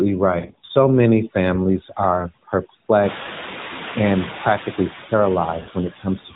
right. So many families are perplexed and practically paralyzed when it comes to